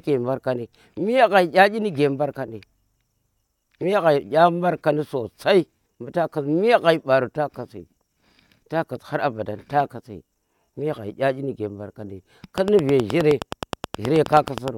mbar kandi me ghai da inige mɓarkani, me gha ɗa mɓarkani sosai mbu ta khis me ghai ɓoro ta khis har abada ta khisi, me ghai ɗa inige mbarkandi, khis na ve jire, jire ka kisaro,